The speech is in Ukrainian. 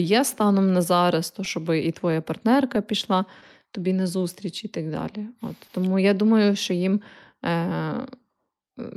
є станом на зараз, то щоб і твоя партнерка пішла тобі на зустріч і так далі. От Тому я думаю, що їм. Е-